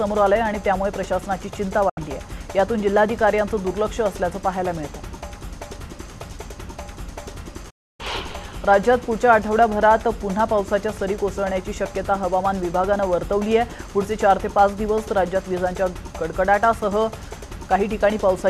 समोर आलं आहे आणि त्यामुळे प्रशासनाची चिंता वाढली आहे यातून जिल्हाधिकाऱ्यांचं दुर्लक्ष असल्याचं पाहायला मिळतं राज्यात पुढच्या आठवड्याभरात पुन्हा पावसाच्या सरी कोसळण्याची शक्यता हवामान विभागानं वर्तवली आहे पुढचे चार ते पाच दिवस राज्यात विजांच्या कडकडाटासह काही ठिकाणी पावसाची